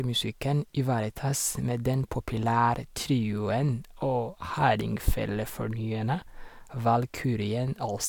folkemusikken ivaretas med den populære trioen og hardingfelefornyerne Valkyrien